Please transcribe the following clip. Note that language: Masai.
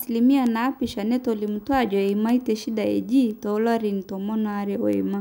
asilimia naapisha netolimutuo aajo eimaitie shida eaji toolapaitin tomon aare ooima